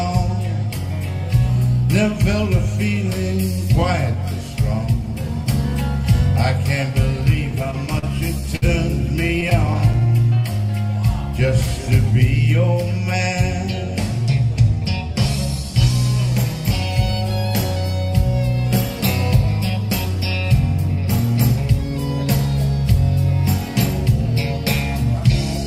long Never felt a feeling quite this strong I can't believe how much it turns me on Just to be your man